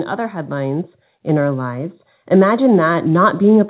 other headlines in our lives, imagine that not being a